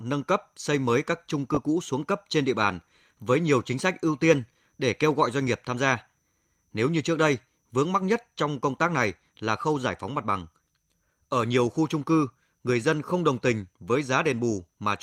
nâng cấp, xây mới các chung cư cũ xuống cấp trên địa bàn với nhiều chính sách ưu tiên để kêu gọi doanh nghiệp tham gia. Nếu như trước đây, vướng mắc nhất trong công tác này là khâu giải phóng mặt bằng. Ở nhiều khu chung cư, người dân không đồng tình với giá đền bù mà